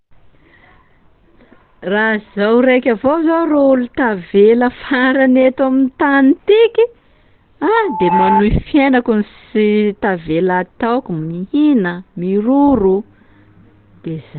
Raha zaho raiky avao zao rô olo tavela farany eto amin'ny tany tiky, ah de manohy fiainako no si- tavela ataoko; mihina, miroro, de zay.